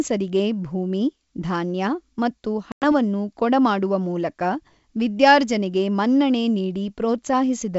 ವಿದ್ವಾಂಸರಿಗೆ ಭೂಮಿ, ಧಾನ್ಯ ಮತ್ತು ಹಣವನ್ನು ಕೊಡಮಾಡುವ ಮೂಲಕ ವಿದ್ಯಾರ್ಜನೆಗೆ ಮನ್ನಣೆ ನೀಡಿ ಪ್ರೋತ್ಸಾಹಿಸಿದರು.